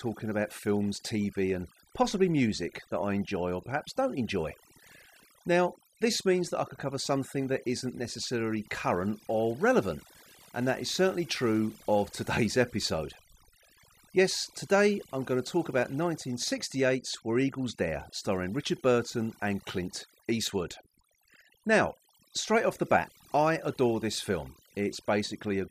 talking about films, TV, and possibly music that I enjoy or perhaps don't enjoy. Now, this means that I could cover something that isn't necessarily current or relevant, and that is certainly true of today's episode. Yes, today I'm going to talk about 1968's Where Eagles Dare, starring Richard Burton and Clint Eastwood. Now, straight off the bat, I adore this film. It's basically a